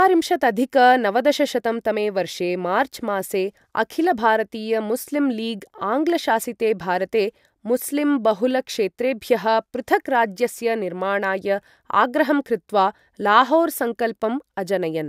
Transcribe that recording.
चत्वारिंशदधिक नवदशशतं तमे वर्षे मार्चमासे अखिलभारतीयमुस्लिमलीग् आङ्ग्लशासिते भारते मुस्लिमबहुलक्षेत्रेभ्यः पृथक् राज्यस्य निर्माणाय आग्रहं कृत्वा लाहौरसंकल्पं अजनयन्।